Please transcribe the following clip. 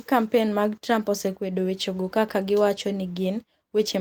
kampen mag Trump osekwedo wechego kaka giwacho ni gin "weche